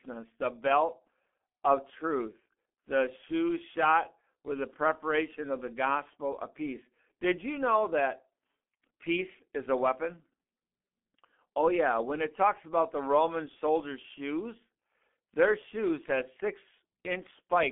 the belt of truth, the shoes shot with the preparation of the gospel of peace. Did you know that peace is a weapon? Oh, yeah, when it talks about the Roman soldiers' shoes, their shoes had six inch spikes